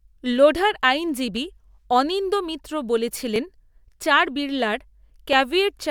লোঢার আইনজীবী অনিন্দ্য মিত্র বলেছিলেন, চার বিড়লার ক্যাভিয়েট